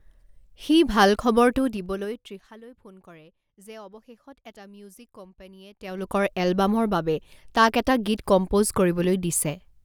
সি ভাল খবৰটো দিবলৈ তৃষালৈ ফোন কৰে যে অৱশেষত এটা মিউজিক কোম্পানীয়ে তেওঁলোকৰ এলবামৰ বাবে তাক এটা গীত কম্প'জ কৰিবলৈ দিছে।